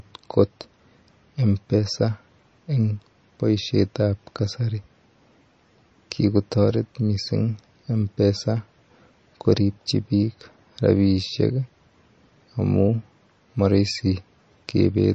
kot mpesa en boishetab kasari kikotoret mising mpesa koribchi biik rabishek amun moroisi kebet